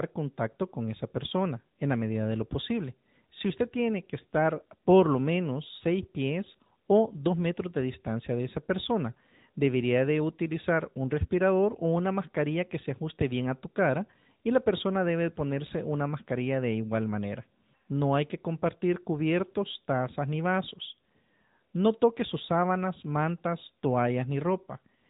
contacto con esa persona en la medida de lo posible. Si usted tiene que estar por lo menos 6 pies o 2 metros de distancia de esa persona, debería de utilizar un respirador o una mascarilla que se ajuste bien a tu cara y la persona debe ponerse una mascarilla de igual manera. No hay que compartir cubiertos, tazas ni vasos. No toque sus sábanas, mantas, toallas ni ropa.